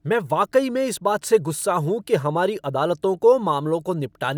मैं वाकई में इस बात से गुस्सा हूँ कि हमारी अदालतों को मामलों को निपटाने